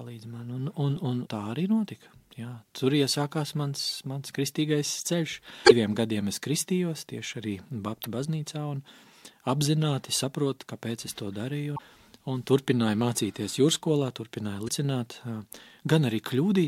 palīdz man, un, un, un, tā arī notika. Jā, tur iesākās mans, mans kristīgais ceļš. diviem gadiem es kristījos tieši arī Baptistu baznīcā, un, uh, apzināti saprotu, kāpēc es to darīju. un turpināju mācīties jūrskolā, turpināju liecināt, gan arī kļūdīties.